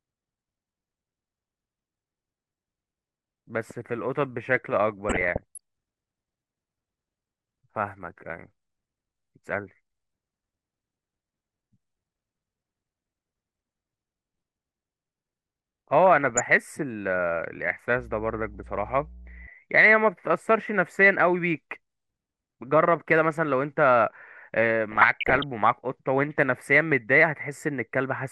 بس في القطط بشكل اكبر يعني فاهمك ايوه تسأل اه انا بحس ال- الاحساس ده برضك بصراحه يعني هي ما بتتاثرش نفسيا قوي بيك جرب كده مثلا لو انت آه، معاك كلب ومعاك قطه وانت نفسيا متضايق هتحس ان الكلب حس